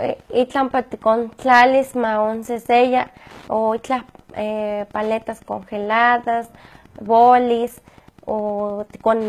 itlah ompa tikontlalis ma onseseya, o itlah paletas congeladas, bolis, o